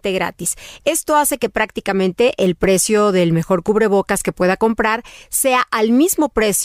gratis. Esto hace que prácticamente el precio del mejor cubrebocas que pueda comprar sea al mismo precio